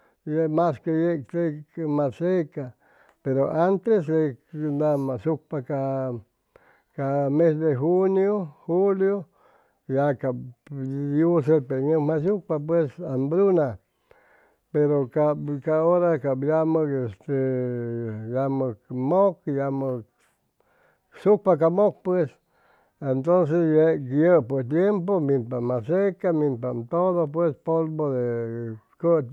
Mas que yeg tec maseca pero antes nama sucpa ca ca mes de junio, julio, ya cap hʉy nʉmjaishucpa ambruna pero cap ca hora cap yamʉg este yamʉg mʉk yamʉg sucpa ca mʉk pues entonces yeg yʉpʉ tiempu minpa maseca minpam todo pues polvo de